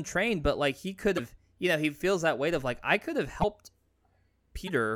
untrained, but like he could have, you know, he feels that weight of like I could have helped Peter,